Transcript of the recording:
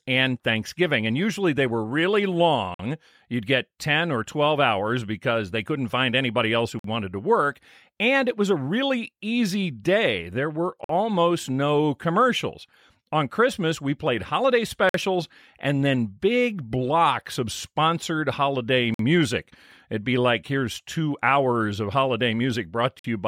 and Thanksgiving. And usually they were really long. You'd get 10 or 12 hours because they couldn't find anybody else who wanted to work. And it was a really easy day. There were almost no commercials. On Christmas, we played holiday specials and then big blocks of sponsored holiday music. It'd be like, here's two hours of holiday music brought to you